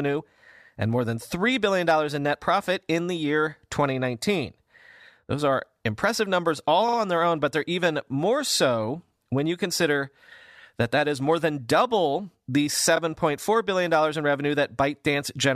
revenue and more than $3 billion in net profit in the year 2019. Those are impressive numbers all on their own, but they're even more so when you consider that that is more than double the $7.4 billion in revenue that ByteDance